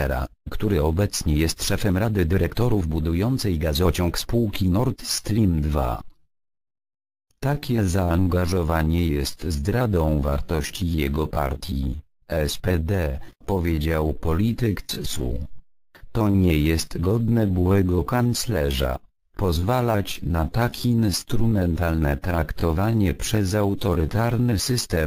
który obecnie jest szefem Rady Dyrektorów budującej gazociąg spółki Nord Stream 2. Takie zaangażowanie jest zdradą wartości jego partii, SPD, powiedział polityk CSU. To nie jest godne byłego kanclerza, pozwalać na tak instrumentalne traktowanie przez autorytarny system,